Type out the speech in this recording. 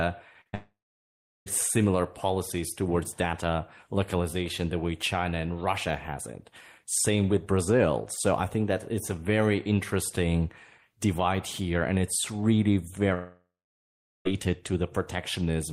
has similar policies towards data localization the way China and Russia has it. Same with Brazil. So I think that it's a very interesting divide here and it's really very related to the protectionism